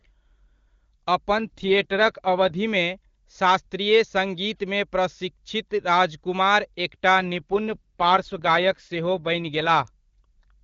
अपन थिएटरक अवधिमे, शास्त्रीय सङ्गीतमे प्रशिक्षित राजकुमार एकटा निपुण पार्श्व गायक सेहो बनि गेलाह।